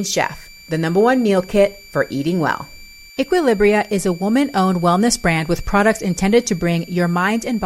Chef, the number one meal kit for eating well. Equilibria is a woman owned wellness brand with products intended to bring your mind and